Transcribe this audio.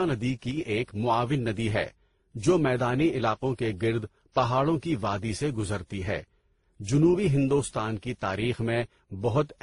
ندی کی ایک معاون ندی ہے جو میدانی علاقوں کے گِرد پہاڑوں کی وادی سے گزرتی ہے، جنوبی ہندوستان کی تاریخ میں بہت